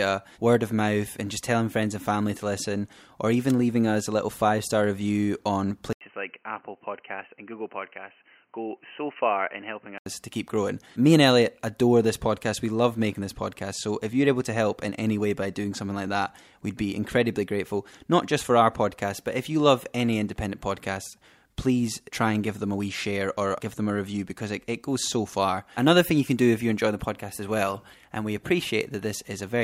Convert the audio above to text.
word of mouth, and just telling friends and family to listen, or even leaving us a little five star review on places like Apple Podcasts and Google Podcasts go so far in helping us to keep growing. Me and Elliot adore this podcast. We love making this podcast. So if you're able to help in any way by doing something like that, we'd be incredibly grateful, not just for our podcast, but if you love any independent podcasts please try and give them a wee share or give them a review because it, it goes so far. Another thing you can do if you enjoy the podcast as well, and we appreciate that this is a very